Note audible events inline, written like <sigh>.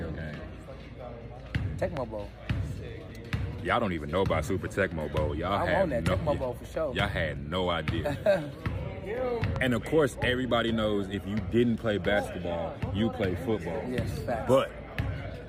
game? Tecmo Bowl. Y'all don't even know about Super Tecmo Bowl. Y'all had on that no, Tecmo Bowl for sure. Y'all had no idea. <laughs> and of course, everybody knows if you didn't play basketball, you play football. Yes, But